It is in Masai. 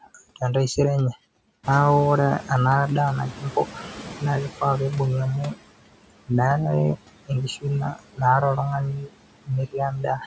te ntaisere enye neeku ore ena daa najii mpuka na kifaa pee ibung'i amu endaa naake enkishui naata oltung'ani metii endaa,